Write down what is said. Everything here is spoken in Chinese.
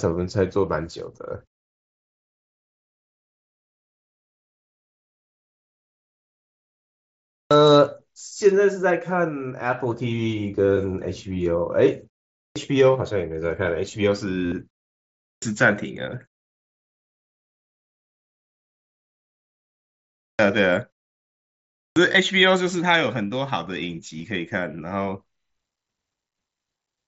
才能才做蛮久的。呃，现在是在看 Apple TV 跟 HBO，哎，HBO 好像也没在看，HBO 是也是暂停啊。啊，对啊。可是 HBO 就是它有很多好的影集可以看，然后